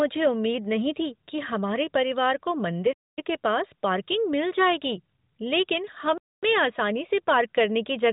मुझे उम्मीद नहीं थी कि हमारे परिवार को मंदिर के पास पार्किंग मिल जाएगी, लेकिन हमें आसानी से पार्क करने की